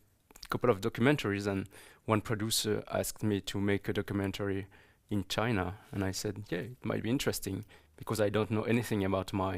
a couple of documentaries, and one producer asked me to make a documentary in China, and I said, yeah, it might be interesting because I don't know anything about my